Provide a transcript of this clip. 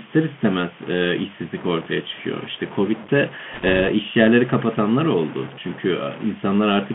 ister istemez e, işsizlik ortaya çıkıyor. İşte Covid'de e, iş yerleri kapatanlar oldu. Çünkü e, insanlar artık